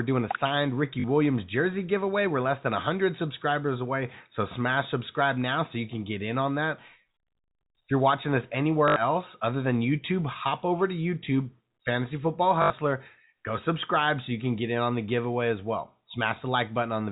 doing a signed Ricky Williams jersey giveaway. We're less than 100 subscribers away. So smash subscribe now so you can get in on that. If you're watching this anywhere else other than YouTube, hop over to YouTube, Fantasy Football Hustler go subscribe so you can get in on the giveaway as well. Smash the like button on the